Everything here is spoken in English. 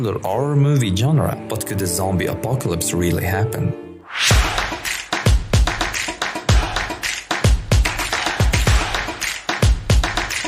horror movie genre, but could a zombie apocalypse really happen?